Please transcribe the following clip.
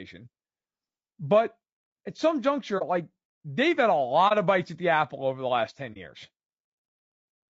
But at some juncture, like they've had a lot of bites at the apple over the last ten years,